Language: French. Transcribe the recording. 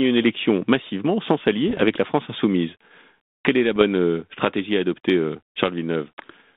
une élection massivement sans s'allier avec la France insoumise. Quelle est la bonne euh, stratégie à adopter, euh, Charles Villeneuve